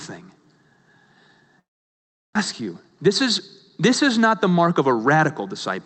ask you this is, this is not the mark of a radical disciple,